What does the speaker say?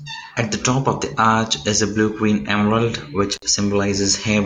At the top of the arch is a blue-green emerald, which symbolises heaven.